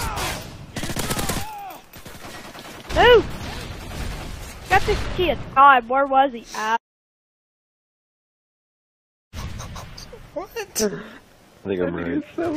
Fuck. Ooh! Got this kid. god, where was he? Uh, what? I think I'm right. so